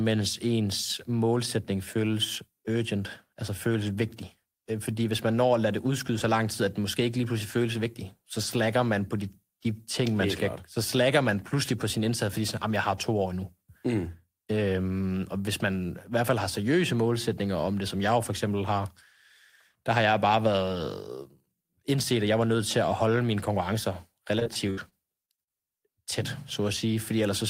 mens ens målsætning føles urgent, altså føles vigtig. Øh, fordi hvis man når at lade det udskyde så lang tid, at det måske ikke lige pludselig føles vigtigt, så slækker man på de de ting, man Helt skal... Klart. Så slækker man pludselig på sin indsats, fordi sådan, jeg har to år nu. Mm. Øhm, og hvis man i hvert fald har seriøse målsætninger om det, som jeg jo for eksempel har, der har jeg bare været indset, at jeg var nødt til at holde mine konkurrencer relativt tæt, så at sige. Fordi ellers så,